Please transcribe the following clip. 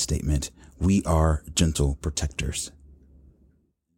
statement. We are gentle protectors.